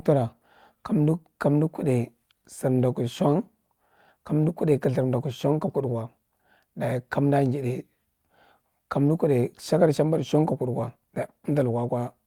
loktura kam- kamda kudai sar mdaku shang, kamdir kudai kalthar mdaku shang ka kud kwa, dayi kamda njadai, kamda kuɗai sukar shambadu shang ka kuɗ kwa dayi amta lukwa akwa